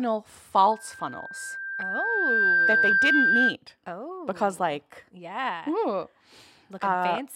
false funnels. Oh. That they oh. didn't need. Oh. Because, like, yeah. Ooh. Looking uh, fancy.